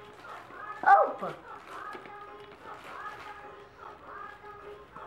Opa!